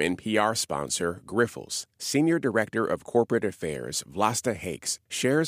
NPR sponsor Grifols. Senior Director of Corporate Affairs Vlasta Hakes shares